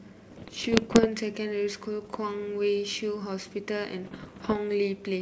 Shuqun Secondary School Kwong Wai Shiu Hospital and Hong Lee Place